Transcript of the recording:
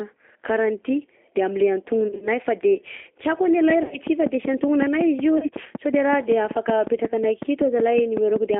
karaha an'ity? _x000D_ De amin'le antognony anahy fa de tiàko anie lahy raha ty fa de sy antognona anahy izy io, sao de raha de afaka apetrakanay aketo zalahy e numero-ko, de